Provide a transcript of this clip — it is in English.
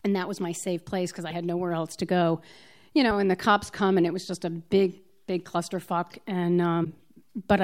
And that was my safe place because I had nowhere else to go you know, and the cops come, and it was just a big, big clusterfuck. And um, but